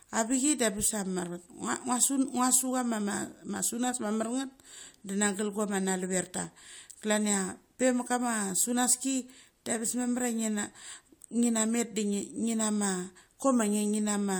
Avikia da anbes cha amarpes ngua su a ma suans a marnget da ngle guia ma naruveta. Klan chia pemek kama asunaski de chesnia mamar nge na me da nge na ma kok ma nge nge ngina ma